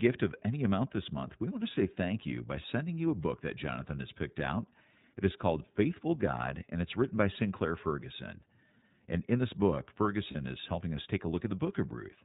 gift of any amount this month, we want to say thank you by sending you a book that Jonathan has picked out. It is called Faithful God, and it's written by Sinclair Ferguson. And in this book, Ferguson is helping us take a look at the book of Ruth,